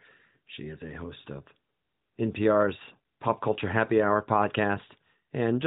She is a host of NPR's Pop Culture Happy Hour podcast and